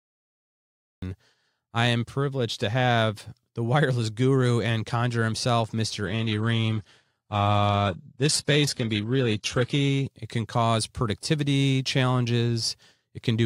I am privileged to have the wireless guru and conjure himself, Mr. Andy Rehm. Uh, this space can be really tricky. It can cause productivity challenges. It can do